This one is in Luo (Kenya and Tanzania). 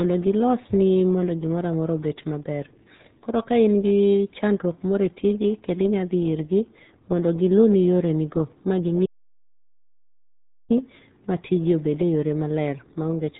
mondo golsni mondo gimoro amora obed maber, koro ka in gi chandruok moro e tiji kendo inya dhi ir gi mondo gi luni yore ni go ma gi ng'ini ma tiji obed e yore maber ma ong'e